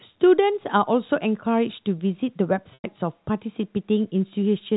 students are also encouraged to visit the websites of participating institution